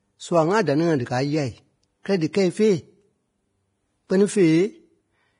Sua ŋa da ni ŋa díkaa yâi, kɛ́lɛ dí kɛ̂i fêi kpɛ́ni fêi,